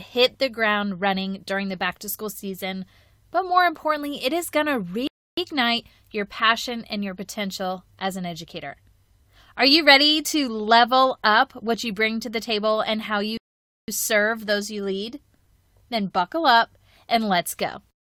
hit the ground running during the back to school season but more importantly, it is going to reignite your passion and your potential as an educator. Are you ready to level up what you bring to the table and how you serve those you lead? Then buckle up and let's go.